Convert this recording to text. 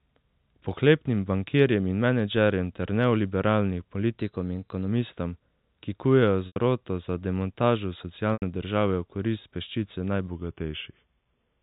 Pohlepnim bankirjem in menedžerjem ter neoliberalnim politikom in ekonomistom, ki kujejo zaroto za demontažo socialne države v korist peščice najbogatejših.